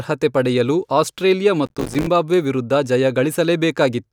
ಅರ್ಹತೆ ಪಡೆಯಲು ಆಸ್ಟ್ರೇಲಿಯಾ ಮತ್ತು ಜಿಂಬಾಬ್ವೆ ವಿರುದ್ಧ ಜಯ ಗಳಿಸಲೇಬೇಕಾಗಿತ್ತು.